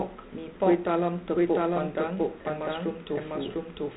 Mee Pok Kuih Talam Tepong Pandan and Mushroom Tofu